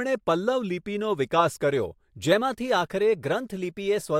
પલ્લવ લિપિનો વિકાસ કર્યો, જેમાંથી આખરે ગ્રંથ લિપિએ